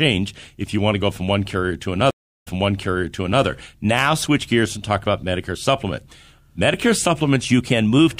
change if you want to go from one carrier to another. Now switch gears and talk about Medicare supplement. Medicare supplements you can move